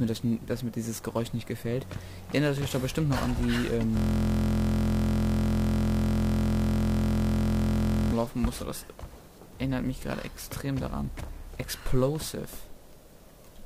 mir, das, dass mir dieses Geräusch nicht gefällt. Ihr erinnert euch da bestimmt noch an die, ähm, rumlaufen musste. Das erinnert mich gerade extrem daran. Explosive.